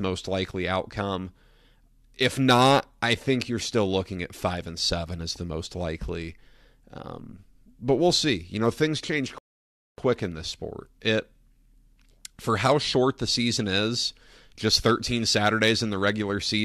most likely outcome if not, I think you're still looking at five and seven as the most likely. Um, but we'll see. You know, things change quick in this sport. It for how short the season is, just 13 Saturdays in the regular